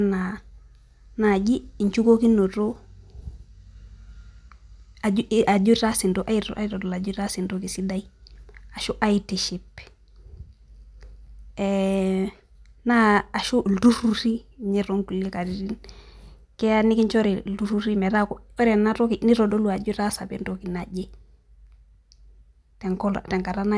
aitiship ashuu ilturrurri ore ena toki nitodolu ajo itaasa entoki naje, te nkata